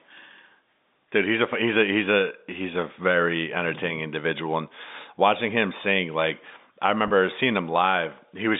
Dude, he's a he's a he's a he's a very entertaining individual, and watching him sing, like I remember seeing him live, he was